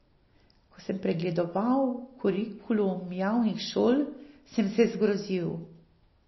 Ko sem pregledoval kurikulum javnih šol, sem se zgrozil.